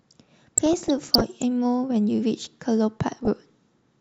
please look for Imo when you reach Kelopak Road